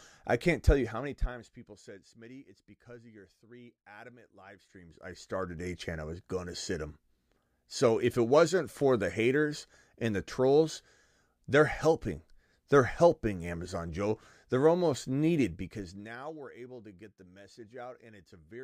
I can't tell you how many times people said, Smitty, it's because of your three adamant live streams I started Achane. I was gonna sit them. So if it wasn't for the haters and the trolls, they're helping. They're helping Amazon, Joe. They're almost needed because now we're able to get the message out, and it's a very,